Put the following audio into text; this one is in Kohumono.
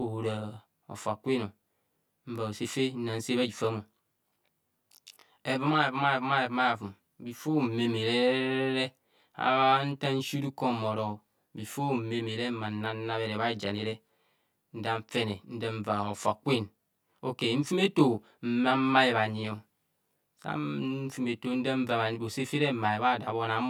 bhaohara, hofa kwen ọ, nva bho sa fe nang saa bhahifam ọ. Hevum aevum aevum aevum before meme re, re, re, nta shi ruko mbhoro before meme namere bhaijane re, nda ntene nva hofa kwen, okayi mfemato nang bae bhanyi o nfumeto nda va bhosa fe re mbae bhoo bho nang